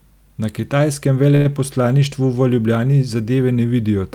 Na kitajskem veleposlaništvu v Ljubljani zadeve ne vidijo